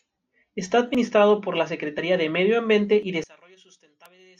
Está administrado por la Secretaría de Medio Ambiente y Desarrollo Sustentable de